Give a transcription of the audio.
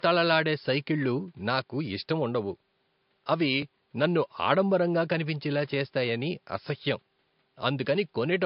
తళలాడే సైకిళ్ల నాకు ఇష్టముండవు, అవి నన్ను ఆడంబరంగా కనిపించేలా చేస్తాయని అసహ్యం, అందుకని కొనేటప్పుడు